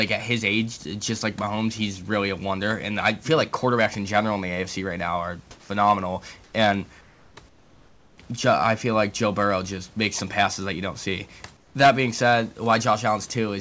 like at his age, just like Mahomes, he's really a wonder. And I feel like quarterbacks in general in the AFC right now are phenomenal. And I feel like Joe Burrow just makes some passes that you don't see. That being said, why Josh Allen's too is